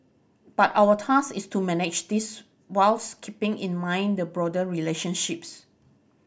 but our task is to manage this whilst keeping in mind the broader relationships